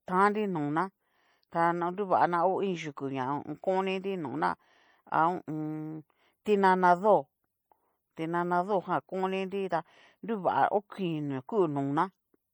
tannri nona ta na nruvana o iin yuku ná, koni nona ha ho o on. ti'nana do, ti'nana dojan koninri tá ta nruva okuin ña ku'u nona